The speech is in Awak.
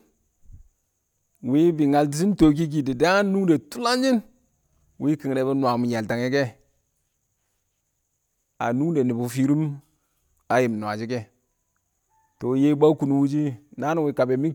wɪ bɪ ngaltɔ shɪn tɔkɪ kɪ. Dɪ daan nungdə tʊlangshɪn wɪ kɪngnɛ bɪ nwaam yaltangɛ kɛ, a nungdən nɪbɔ firim a yɪm nwaa shɪ kɛ tɔ Yebu a kʊn wɪ shɪ naan wɪ kabɛ ma